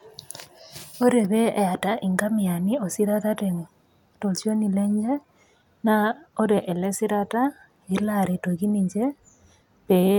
Ore pee eata inkamiani osirata tolchoni lenye naa ore ele sirata elo aretoki ninche pee